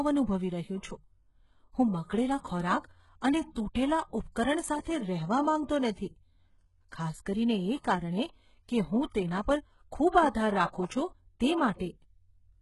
અનુભવી રહ્યો છું, હું બગડેલા ખોરાક અને તૂટેલા ઉપકરણ સાથે રહેવા માંગતો નથી, ખાસ કરીને એ કારણે કે હું તેના પર ખૂબ આધાર રાખું છું તે માટે.